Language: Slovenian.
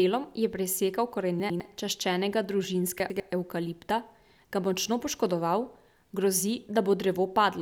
delom je presekal korenine čaščenega družinskega evkalipta, ga močno poškodoval, grozi, da bo drevo padlo.